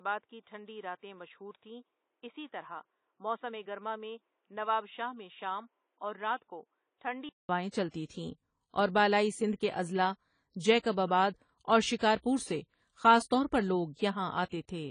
کی ٹھنڈی راتیں مشہور تھیں اسی طرح موسم گرما میں نواب شاہ میں شام اور رات کو ٹھنڈی ہوائیں چلتی تھیں اور بالائی سندھ کے اضلاع جیکب آباد اور شکارپور سے خاص طور پر لوگ یہاں آتے تھے ۔